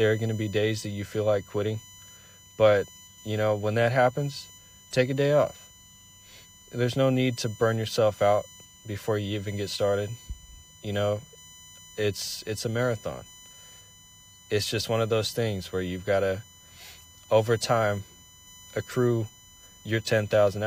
there are going to be days that you feel like quitting. But, you know, when that happens, take a day off. There's no need to burn yourself out before you even get started. You know, it's it's a marathon. It's just one of those things where you've got to over time accrue your 10,000